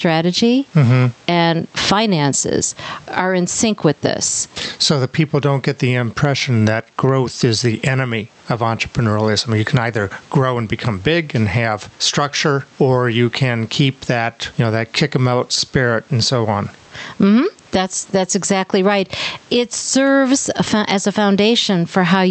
strategy mm-hmm. and finances are in sync with this. So that people don't get the impression that growth is the enemy of entrepreneurialism. You can either grow and become big and have structure, or you can keep that, you know, that kick 'em out spirit and so on. Mm-hmm. That's that's exactly right. It serves as a foundation for how you